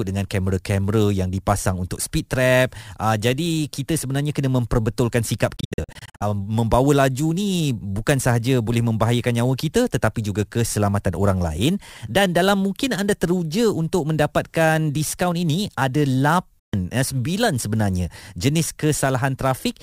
dengan kamera-kamera yang dipasang untuk speed trap. Uh, jadi kita sebenarnya kena memperbetulkan sikap kita. Uh, membawa laju ni bukan sahaja boleh membahayakan nyawa kita tetapi juga keselamatan orang lain. Dan dalam mungkin anda teruja untuk mendapatkan diskaun ini ada 8 eh, 9 sebenarnya jenis kesalahan trafik